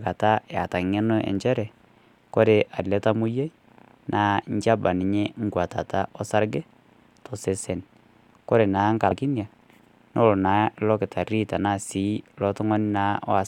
kata eata Ina ng'eno e nchere Kore ele tamwoiyai naa inchi ena ninye enkwatata osarge tosesen, Kore naa enkara ake inia nelo naa ilo kitari anaa sii ilo tung'ani naa